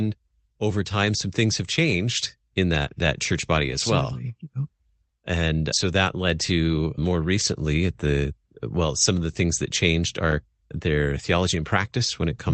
over time. Some things have changed in that, that church body as well. And so that led to more recently at the, well, some of the things that changed are their theology and practice when it comes